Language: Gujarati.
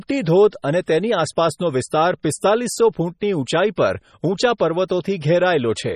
કેમ્પ્ટી ધોધ અને તેની આસપાસનો વિસ્તાર પીસ્તાલીસો ફૂટની ઉંચાઈ પર ઊંચા પર્વતોથી ઘેરાયેલો છે.